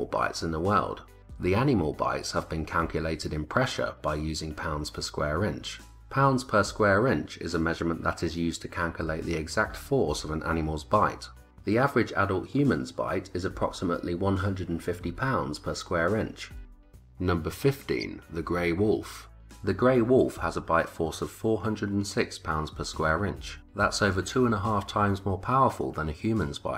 bites in the world. The animal bites have been calculated in pressure by using pounds per square inch. Pounds per square inch is a measurement that is used to calculate the exact force of an animal's bite. The average adult human's bite is approximately 150 pounds per square inch. Number 15. The Grey Wolf the grey wolf has a bite force of 406 pounds per square inch. That's over two and a half times more powerful than a human's bite.